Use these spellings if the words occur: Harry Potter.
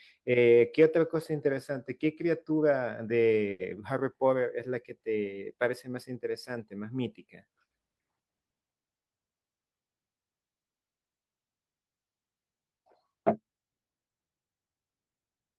Eh, ¿qué otra cosa interesante? ¿Qué criatura de Harry Potter es la que te parece más interesante, más mítica?